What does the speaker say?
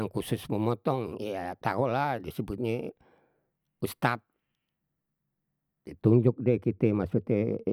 yang khusus memotong ya taro lah disebutnye ustad, ditunjuk deh kite maksudnye,